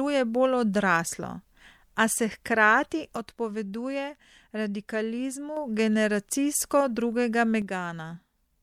deluje bolj odraslo, a se hkrati odpoveduje radikalizmu generacijsko drugega megana.